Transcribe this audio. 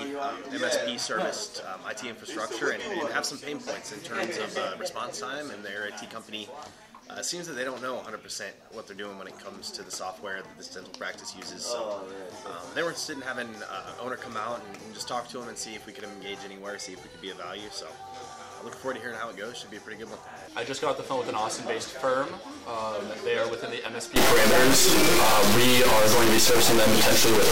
MSP um, serviced um, IT infrastructure and, and, have some pain points in terms of uh, response time. And they're a IT company uh, it seems that they don't know 100% what they're doing when it comes to the software that this dental practice uses. So oh, um, they were interested in having uh, an owner come out and, and just talk to them and see if we could engage anywhere, see if we could be of value. So uh, looking forward to hearing how it goes. Should be a pretty good one. I just got off the phone with an Austin-based firm. Um, they are within the MSP parameters. Uh, we are going to be servicing them potentially with